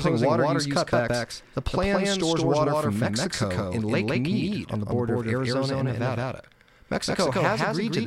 proposing water use cutbacks, the plan stores water from Mexico in Lake Mead on the border of Arizona and Nevada. Mexico has agreed